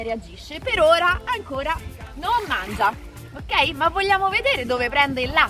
reagisce. Per ora ancora non mangia, ok? Ma vogliamo vedere dove prende il